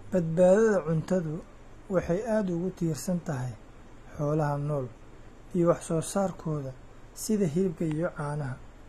Badbaadada cuntadu waxay aad ugu tiirsan tahay xoolaha nool iyo wax soo saarkooda sida hilibka iyo caanaha.